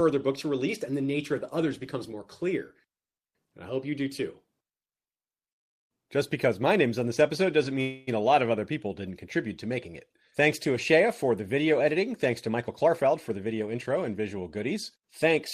further books are released and the nature of the others becomes more clear. And I hope you do too. Just because my name's on this episode doesn't mean a lot of other people didn't contribute to making it. Thanks to Ashea for the video editing. Thanks to Michael Klarfeld for the video intro and visual goodies. Thanks